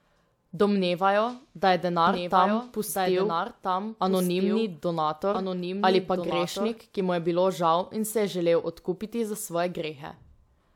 Domnevajo, da je denar tam pustil anonimni donator ali pa grešnik, ki mu je bilo žal in se je želel odkupiti za svoje grehe.